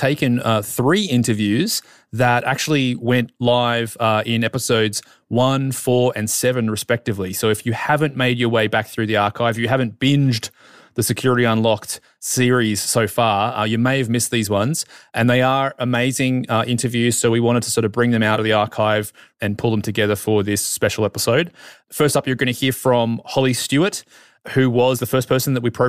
taken uh, three interviews that actually went live uh, in episodes one, four, and seven, respectively. So if you haven't made your way back through the archive, you haven't binged the Security Unlocked series so far. Uh, you may have missed these ones, and they are amazing uh, interviews. So we wanted to sort of bring them out of the archive and pull them together for this special episode. First up, you're going to hear from Holly Stewart who was the first person that we